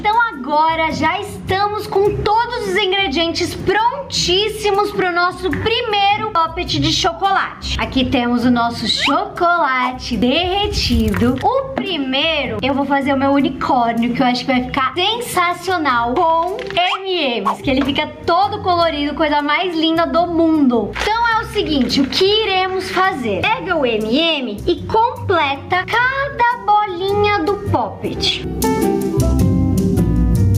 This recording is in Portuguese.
agora já estamos com todos os ingredientes prontíssimos para o nosso primeiro poppet de chocolate. Aqui temos o nosso chocolate derretido. O primeiro, eu vou fazer o meu unicórnio, que eu acho que vai ficar sensacional com M&M's, que ele fica todo colorido, coisa mais linda do mundo. Então é o seguinte, o que iremos fazer? Pega o M&M e completa cada bolinha do Poppet.